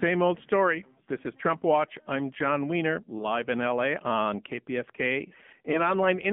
same old story. This is Trump Watch. I'm Jon Wiener, live in LA on KPFK and online